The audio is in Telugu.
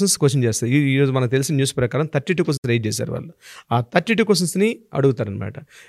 క్వశ్చన్స్ క్వశ్చన్ చేస్తారు ఈ ఈరోజు మనకు తెలిసిన న్యూస్ ప్రకారం థర్టీ టూ క్వశ్చన్స్ రైజ్ చేశారు వాళ్ళు ఆ థర్టీ టూ క్వశ్చన్స్ని అడుగుతారనమాట